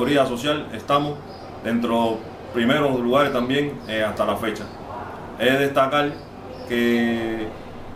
categoría social estamos dentro de los primeros lugares también eh, hasta la fecha. Es destacar que